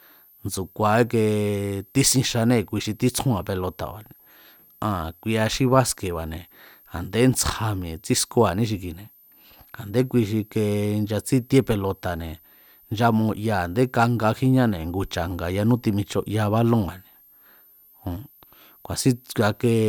nsu̱kua íke tísín xanée̱ kui xi títsúra̱ pelota̱ba̱ne̱ aa̱n kuia xí báske̱ba̱ne̱ a̱ndé ntsja mi̱e̱ tsískóo̱aní xi kuine̱ a̱nde kui xi ike nchatsítíe pelota̱ne̱ nchamoya a̱ndé kangakjíñáne̱ ngu cha̱nga̱ yanú timichoyaa bálonba̱ne̱ joo̱n, ku̱a̱sín a ke